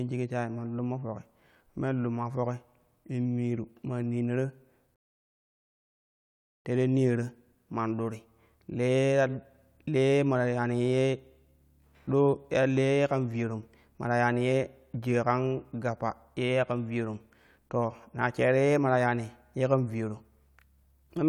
shigi shayi man lummo foki, ma ke lumma foki in niru man ninara teere niya ra man ɗuri, le le ma ta yani ye do ya le kun viye rom, ma ta yani ye gappa ye kan viyerom. To na sheero ye ma ta yani ye kan viyero ma